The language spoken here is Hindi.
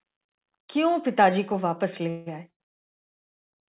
क्यों पिताजी को वापस ले आए